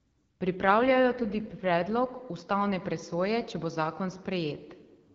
Pripravljajo tudi predlog ustavne presoje, če bo zakon sprejet.